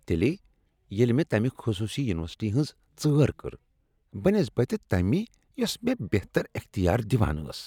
تیلی ییٚلہ مےٚ تمہِ خصوصی یونورسٹی ہنز ژٲر کٔر بہ نسبت تمہِ یۄسہٕ مے٘ بہتر اختیار دِوان ٲس۔